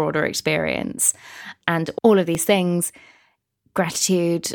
broader experience and all of these things gratitude